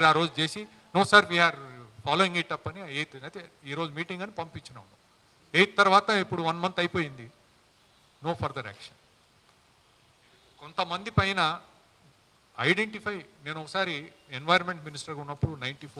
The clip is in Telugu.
ఆ రోజు చేసి no sir we're following it up అని ఎయిత్ అయితే ఈరోజు మీటింగ్ అని పంపించినాము ఎయిత్ తర్వాత ఇప్పుడు వన్ మంత్ అయిపోయింది నో ఫర్దర్ యాక్షన్ కొంతమంది పైన ఐడెంటిఫై నేను ఒకసారి ఎన్వైర్న్మెంట్ మినిస్టర్గా ఉన్నప్పుడు నైంటీ